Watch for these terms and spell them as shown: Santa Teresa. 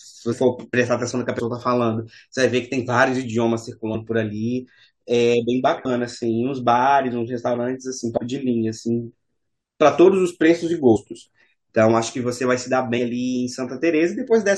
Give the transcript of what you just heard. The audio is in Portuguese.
Se você for prestar atenção no que a pessoa está falando, você vai ver que tem vários idiomas circulando por ali. É bem bacana, assim, uns bares, uns restaurantes, assim, top de linha, assim, para todos os preços e gostos. Então, acho que você vai se dar bem ali em Santa Teresa e depois desce